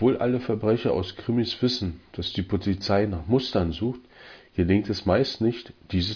alle Verbrecher aus Krimis wissen, dass die Polizei nach Mustern sucht, gelingt es meist nicht, diese